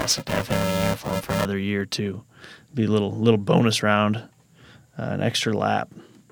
to have him in a uniform for another year too be a little little bonus round, uh, an extra lap.